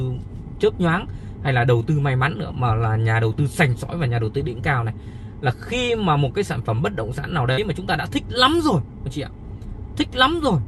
chớp nhoáng hay là đầu tư may mắn nữa mà là nhà đầu tư sành sỏi và nhà đầu tư đỉnh cao này là khi mà một cái sản phẩm bất động sản nào đấy mà chúng ta đã thích lắm rồi chị ạ thích lắm rồi